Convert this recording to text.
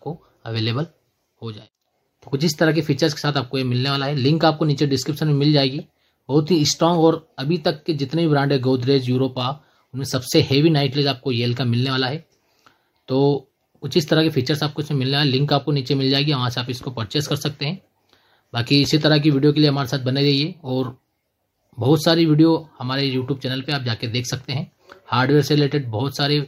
आपको अवेलेबल हो जाए तो कुछ इस तरह के फीचर्स के साथ आपको ये मिलने वाला है लिंक आपको नीचे डिस्क्रिप्शन में मिल जाएगी बहुत ही स्ट्रॉन्ग और अभी तक के जितने भी ब्रांड है गोदरेज यूरोपा उनमें सबसे हेवी नाइटलेज आपको येल का मिलने वाला है तो कुछ इस तरह के फीचर्स आपको इसमें मिलने वाले लिंक आपको नीचे मिल जाएगी वहाँ से आप इसको परचेस कर सकते हैं बाकी इसी तरह की वीडियो के लिए हमारे साथ बने रहिए और बहुत सारी वीडियो हमारे यूट्यूब चैनल पर आप जाके देख सकते हैं हार्डवेयर से रिलेटेड बहुत सारे